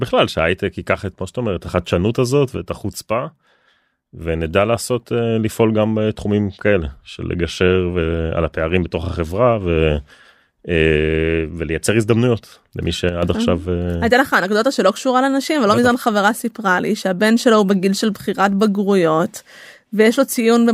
ובכלל שההייטק ייקח את מה שאת אומרת החדשנות הזאת ואת החוצפה ונדע לעשות אה, לפעול גם בתחומים כאלה של לגשר על הפערים בתוך החברה. ו... אה, ולייצר הזדמנויות למי שעד עכשיו. אני אתן לך אנקדוטה שלא קשורה לנשים אבל לא מזמן חברה סיפרה לי שהבן שלו הוא בגיל של בחירת בגרויות ויש לו ציון